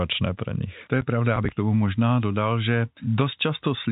motivačné pro nich. To je pravda, abych tomu možná dodal, že dost často